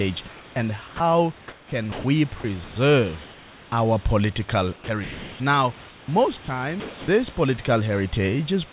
and how can we preserve? our political heritage. Now, most times, this political heritage is